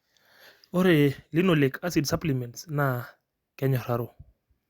ore Linoleic acid supplements naa kenyoraro.